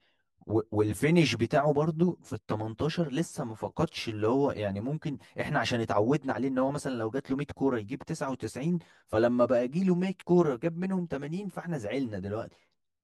و- والفينش بتاعه برضو في ال 18 لسه ما فقدش اللي هو يعني ممكن احنا عشان اتعودنا عليه ان هو مثلا لو جات له 100 كورة يجيب 99 فلما بقى جي له 100 كورة جاب منهم 80 فاحنا زعلنا دلوقتي